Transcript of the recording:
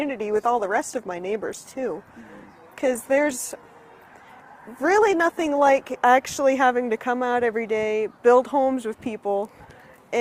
community with all the rest of my neighbors too. Cuz there's really nothing like actually having to come out every day, build homes with people